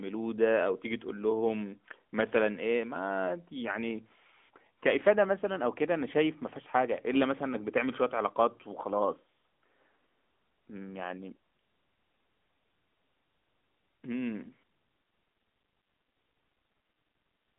بتعملوه ده او تيجي تقول لهم مثلا ايه ما يعني كإفادة مثلا او كده انا شايف ما فيهاش حاجة الا مثلا انك بتعمل شوية علاقات وخلاص أمم، يعني امم